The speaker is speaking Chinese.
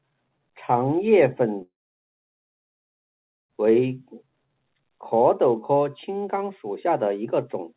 长叶粉为壳斗科青冈属下的一个种